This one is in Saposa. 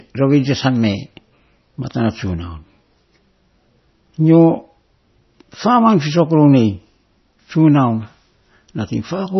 ravei tsesan me matan na tsunaun nyo faman fisok rou nei tsunaun nating fakouts